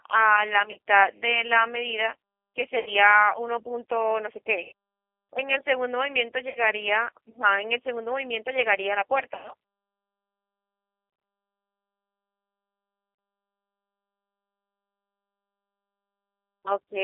a la mitad de la medida, que sería uno punto no sé qué. En el segundo movimiento llegaría, ajá, en el segundo movimiento llegaría a la puerta, ¿no? Ok.